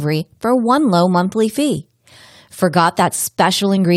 delivery for one low monthly fee. Forgot that special ingredient